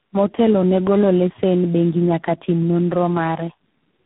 motelo ne golo lesen bengi nyaka tim nonro mare